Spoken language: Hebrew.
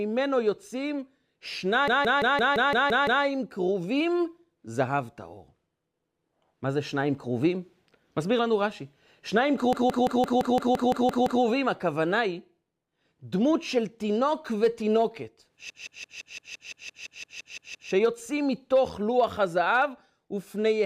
שממנו יוצאים שניים כרובים זהב טהור. מה זה שניים כרובים? מסביר לנו רש"י. שניים כרובים, הכוונה היא דמות של תינוק ותינוקת, שיוצאים מתוך לוח הזהב, ופניהם